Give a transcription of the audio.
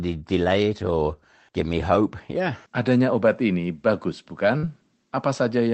delay it or give me hope, yeah. Adanya obat ini bagus, bukan? apa saja yang